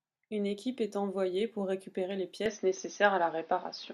Une équipe est envoyée pour récupérer les pièces nécessaires à la réparation.